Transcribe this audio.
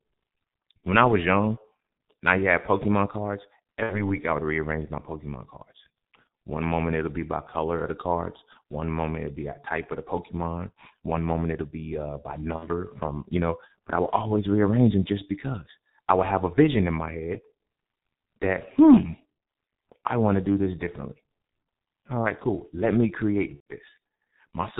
When I was young, now you had Pokemon cards, week I would rearrange my Pokemon cards. One moment it'll be by color of the cards. One moment it'll be by type of the Pokemon. One moment it'll be uh, by number from, you know, but I will always rearrange them just because I will have a vision in my head that, hmm, I want to do this differently. All right, cool. Let me create this. My